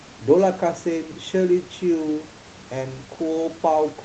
Dollah Kassim Shirley Chew and Kuo Pao